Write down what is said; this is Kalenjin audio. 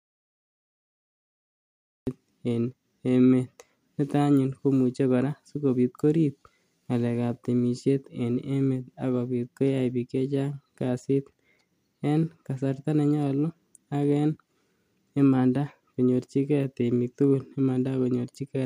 en emet nito anyun komuche kora sikobit korib ng'alekab temishet en emet akobit koyai biik chechang' kasit en kasarta nenyolu ak en imanda konyorchinige temik tugul imanda akonyorchigei